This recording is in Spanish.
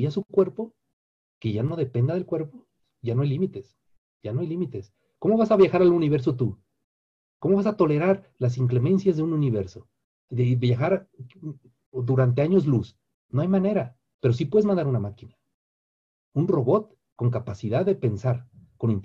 su cuerpo, que ya no dependa del cuerpo, ya no hay límites. Ya no hay límites. ¿Cómo vas a viajar al universo tú? ¿Cómo vas a tolerar las inclemencias de un universo? De viajar durante años luz. No hay manera, pero sí puedes mandar una máquina. Un robot con capacidad de pensar, con